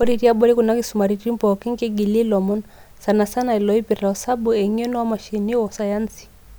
Ore tiabori kuna kisumaritin pookin, keigili ilomon. Sana sana loipirta, osabu, eng'eno oomashinini, wo sayansi.